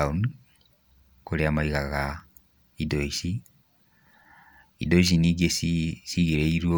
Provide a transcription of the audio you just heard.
kũrĩa maigaga indo ici. Indo ici ningĩ ci cigĩrĩirwo